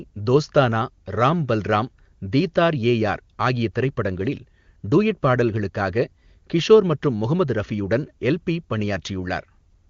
தோஸ்தானா, ராம் பல்ராம், தீதார் ஏ யார் ஆகிய திரைப்படங்களில் டூயட் பாடல்களுக்காக கிஷோர் மற்றும் முகமது ரஃபியுடனும் எல் பி பணியாற்றியுள்ளார்.